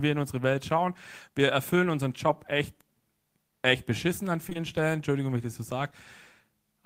wir in unsere Welt schauen, wir erfüllen unseren Job echt echt beschissen an vielen Stellen. Entschuldigung, wenn ich das so sage.